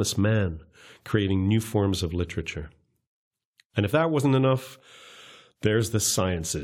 Mann, creating new forms of literature. And if that wasn't enough, there's the sciences,